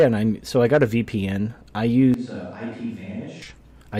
and I so I got a VPN. I use uh, IP Vanish. I